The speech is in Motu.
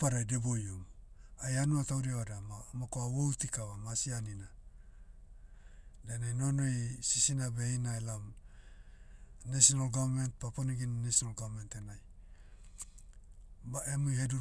huapadai deboiom. Ai hanua taudia vada ma moko ah vouti kavam asi anina. Dainai nonoi sisina beh heina elaom, national gavment, papua niugini national gavment enai. Ba- emui heduru